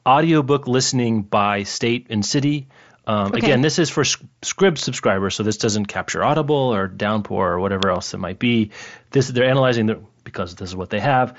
audiobook listening by state and city. Um, okay. Again, this is for Scribd subscribers, so this doesn't capture Audible or Downpour or whatever else it might be. This they're analyzing the because this is what they have.